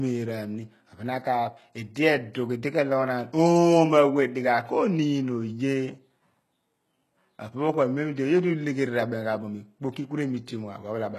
omeraami ophon aghaagh idi edugh di ke loghonaan oomo awe di ghaagh koniin oye opo pho ku amem di oye di ulegheri ra bem gha bo ikpoki ku re mitiom ghan ophalabal